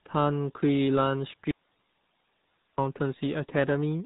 Tan Quee Lan Street Accountancy Academy